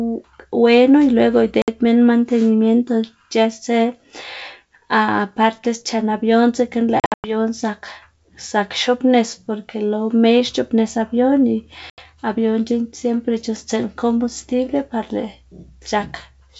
wenu y luego ideꞌd minn manenimiento ic̲h̲ësa partes chen abión, dzekna lëꞌ abión zak zak xoꞌbnis porke lo me xc̲hoꞌbnis abión y abión c̲h̲eꞌn siempre c̲h̲uꞌnnstsiꞌn combustible par lëꞌ c̲h̲ak